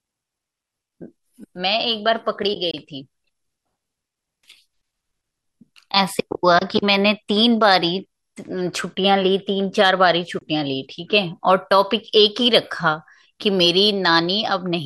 मैं एक बार पकड़ी गई थी ऐसे हुआ कि मैंने तीन बारी अम, छुट्टियां ली तीन चार बारी छुट्टियां ली ठीक है और टॉपिक एक ही रखा कि मेरी नानी अब